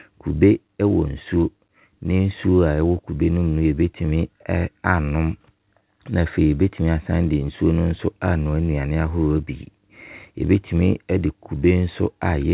Kube wɔ nsuo. Ne nsuo a ɛwɔ kube mu no yɛbɛtumi anom. Na afei nso yɛbɛtumi asane de nsuo no anoa nnuane ahoroɔ bi. Yɛbɛtumi de kube no ayɛ